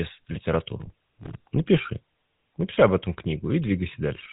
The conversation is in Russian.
через литературу, напиши. Напиши об этом книгу и двигайся дальше.